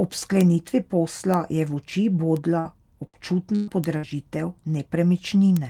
Ob sklenitvi posla je v oči bodla občutna podražitev nepremičnine.